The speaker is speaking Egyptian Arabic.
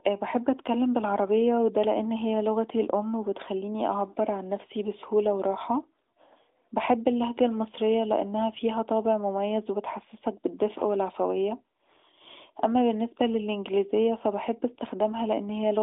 بحب أتكلم بالعربيه وده لأن عي لغتي الأم وبتخليني أعبر عن نفسي بسهولة وراحة. بحب اللهجة المصرية لأنها فيها طابع مميز وبتحسسك بالدفء والعفوية. اما بالنسبة للإنجليزيه بحب أستخدمها لأنها لغة